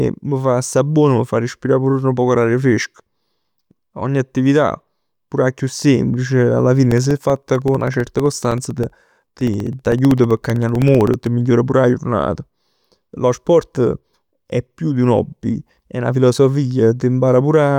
mi fa sta buono e mi fa respirà pur nu poc 'e aria fresca. Ogni attività pure 'a chiù semplice, alla fine se fatta cu 'na certa costanza ti aiuta p' cagnà l'umore, t' migliora pur 'a jurnat. Lo sport è più di un hobby. È 'na filosofia, ti impara a